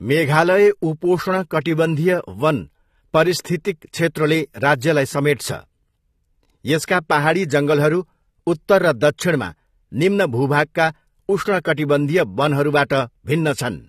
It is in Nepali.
मेघालय उपोष्ण कटिबन्धीय वन परिस्थितिक क्षेत्रले राज्यलाई समेट्छ, यसका पाहाडी जङ्गलहरू उत्तर र दक्षिणमा निम्न भूभागका उष्णकटिबन्धीय वनहरूबाट भिन्न छन्।